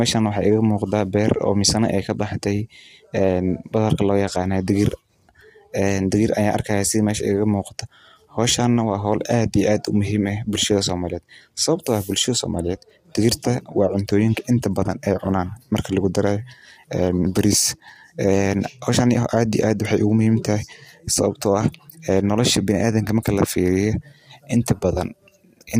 meesha horta waxaa iiga muuqda beer oo lagu beere badarka digirta waxeey wanagsan tahay sait ayeey muhiim utahay bulshada dexdeeda sababta oo ah waxeey ledahay faaidoyin badan oo somaliyeed ayaa laga helaa hilib mida kowaad waa daqtarka dadka sacideyni haayo midka labaad waa talaalka talalada